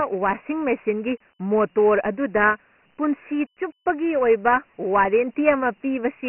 ꯋꯥꯁꯤꯡ ꯃꯦꯁꯤꯟꯒꯤ ꯃꯣꯇꯣꯔ ꯑꯗꯨꯗ ꯄꯨꯟꯁꯤ ꯆꯨꯞꯄꯒꯤ ꯑꯣꯏꯕ ꯋꯥꯔꯦꯟꯇꯤ ꯑꯃ ꯄꯤꯕꯁꯤ